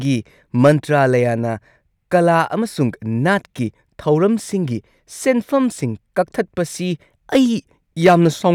ꯃꯟꯇ꯭ꯔꯥꯂꯌꯅ ꯀꯂꯥ ꯑꯃꯁꯨꯡ ꯅꯥꯠꯀꯤ ꯊꯧꯔꯝꯁꯤꯡꯒꯤ ꯁꯦꯟꯐꯝꯁꯤꯡ ꯀꯛꯊꯠꯄꯁꯤ ꯑꯩ ꯌꯥꯝꯅ ꯁꯥꯎꯅꯤꯡꯉꯤ꯫